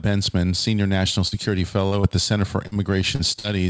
Bensman, Senior National Security Fellow at the Center for Immigration Studies,